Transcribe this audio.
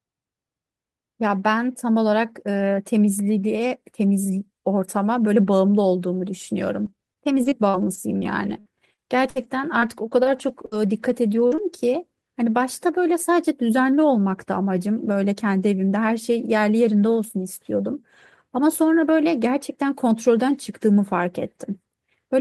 Ya ben tam olarak e, temizliğe, temiz ortama böyle bağımlı olduğumu düşünüyorum. Temizlik bağımlısıyım yani. Gerçekten artık o kadar çok e, dikkat ediyorum ki hani başta böyle sadece düzenli olmakta amacım. Böyle kendi evimde her şey yerli yerinde olsun istiyordum. Ama sonra böyle gerçekten kontrolden çıktığımı fark ettim. Böyle